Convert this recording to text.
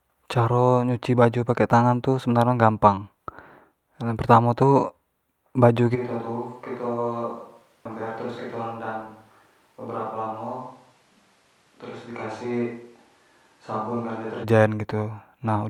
Caro nyuci baju pake tangan tu gampang, yang pertamo tu baju kito tu kito ember terus kito rendam beberapo lamo terus di kasih sabun kan detergen gitu, nah